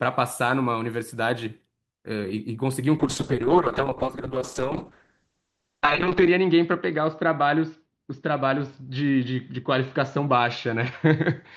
para passar numa universidade, eh, e, e conseguir um curso superior ou até uma pós-graduação, aí não teria ninguém para pegar os trabalhos, os trabalhos de, de, de qualificação baixa, né?